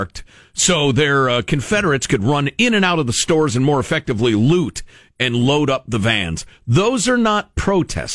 so their uh, Confederates could run in and out of the stores and more effectively loot and load up the vans. Those are not protesters.